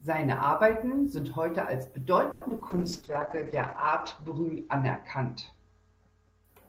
Seine Arbeiten sind heute als bedeutende Kunstwerke der Art brut anerkannt.